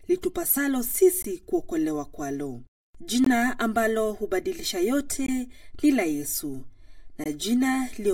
litupasalo sisi kuokolewa kwalo. Jina ambalo hubadilisha yote ni la Yesu, na jina